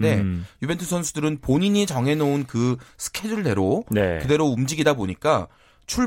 음. 유벤투스 선수들은 본인이 정해놓은 그 스케줄대로 네. 그대로 움직이다 보니까 출발이